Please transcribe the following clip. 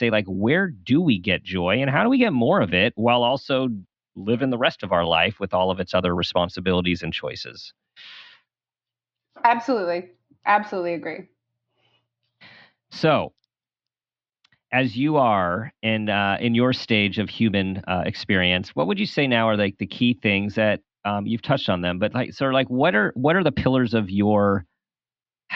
say, like, where do we get joy and how do we get more of it while also living the rest of our life with all of its other responsibilities and choices? Absolutely. Absolutely agree. So, as you are in uh, in your stage of human uh, experience, what would you say now are like the key things that um, you've touched on them, but like, sort of like, what are what are the pillars of your